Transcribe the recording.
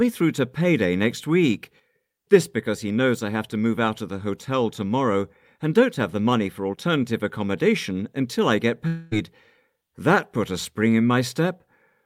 me through to payday next week. This because he knows I have to move out of the hotel tomorrow and don't have the money for alternative accommodation until I get paid. That put a spring in my step.